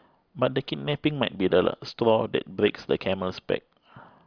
but the kidnapping might be the straw that breaks the camel's back